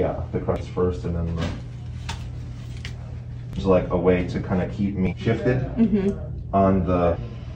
yeah. The crutch first and then the, like a way to kind of keep me shifted mm -hmm. on the,